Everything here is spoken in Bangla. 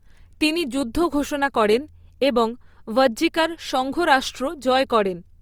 তিনি যুদ্ধ ঘোষণা করেন এবং ভাজ্জিকার সঙ্ঘরাষ্ট্র জয় করেন।